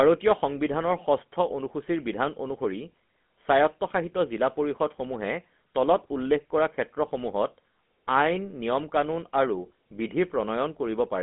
ভাৰতীয় সংবিধানৰ ষষ্ঠ অনুসূচীৰ বিধান অনুসৰি স্বায়ত্তশাসিত জিলা পৰিষদসমূহে তলত উল্লেখ কৰা ক্ষেত্ৰসমূত আইন, নিয়ম-কানুন আৰু বিধি প্ৰণয়ন কৰিব